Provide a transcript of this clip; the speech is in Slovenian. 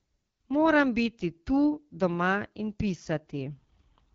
Moram biti tu, doma, in pisati.